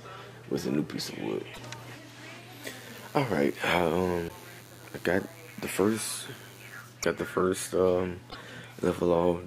with a new piece of wood. All right, I, um, I got the first, got the first um, level all